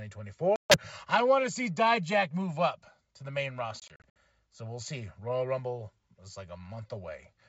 2024. I want to see Dijak move up to the main roster. So we'll see. Royal Rumble is like a month away.